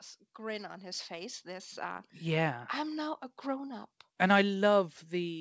grin on his face. This, uh, yeah, I'm now a grown up and I love the